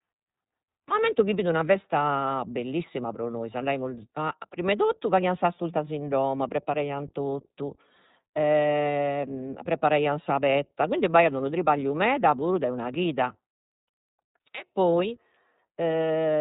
m'ammento chi fit una festa bellissima pro nois, andaimus prima 'e totu faghian sas turtas in domo preparaian totu preparaian sa petta, quindi b'aiat unu tripagliu meda puru dai una chida, e poi